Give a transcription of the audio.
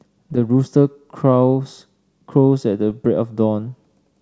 the rooster clouds crows at the break of dawn